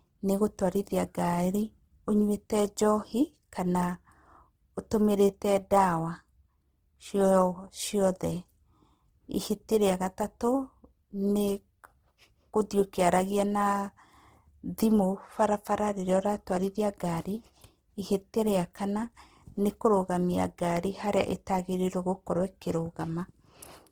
nĩ gũtwarithia ngari ũnyuĩte njohi kana ũtũmĩrĩte ndawa ciothe. Ihĩtia rĩa gatatũ, nĩ gũthiĩ ũkĩaragia na thimũ barabara rĩrĩa ũratwarithia ngari. Ihĩtia rĩa kana, nĩ kũrũgamia ngari harĩa ĩtagĩrĩire gukorwo ĩkĩrũgama